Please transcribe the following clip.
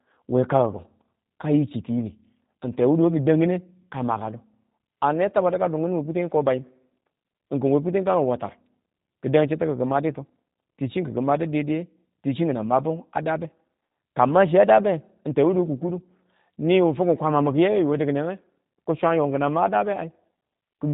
we kakiku yi chi tiyili n tewuduwe ki dang kine ka makadu a ne tabadu ka dung kinu we kuteng ko bayim n kin we kutengu watar ki dang chitu kiki maditu ti chi kinki madu dai dange ti chi kina mabu a daabe ka ma, chi a daabe tewuduwe ki kudu niwu fikim kwamamu kiya yayu we di̱ki̱ne ki swan yo kina ma a dabe ai ki biu